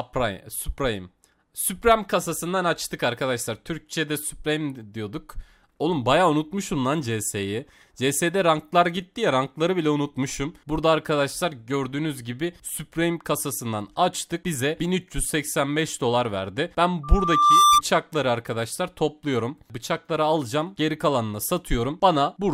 Supreme, Supreme. kasasından açtık arkadaşlar. Türkçe'de Supreme diyorduk. Oğlum baya unutmuşum lan CS'yi. CS'de ranklar gitti ya rankları bile unutmuşum. Burada arkadaşlar gördüğünüz gibi Supreme kasasından açtık bize 1385 dolar verdi. Ben buradaki bıçakları arkadaşlar topluyorum. Bıçakları alacağım geri kalanını satıyorum. Bana